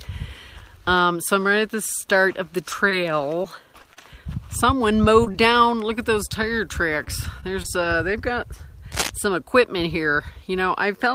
Um, so I'm right at the start of the trail. Someone mowed down, look at those tire tracks. There's, uh, they've got some equipment here. You know, I felt